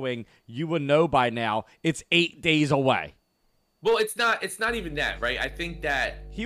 you would know by now. It's eight days away. Well, it's not. It's not even that, right? I think that he